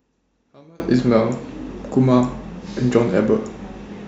Hamed Ismail Kumar and John Eber